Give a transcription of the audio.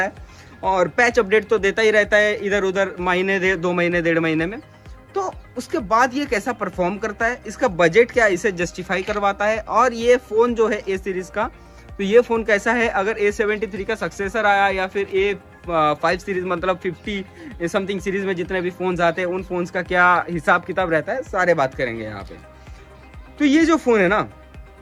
है और patch update तो देता ही रहता है इधर उधर महीने दो महीने डेढ़ महीने में तो उसके बाद ये कैसा परफॉर्म करता है इसका बजट क्या इसे जस्टिफाई करवाता है और ये फ़ोन जो है ए सीरीज़ का तो ये फ़ोन कैसा है अगर ए सेवेंटी थ्री का सक्सेसर आया या फिर ए फाइव सीरीज मतलब फिफ्टी समथिंग सीरीज में जितने भी फोन आते हैं उन फ़ोन्स का क्या हिसाब किताब रहता है सारे बात करेंगे यहाँ पे तो ये जो फ़ोन है ना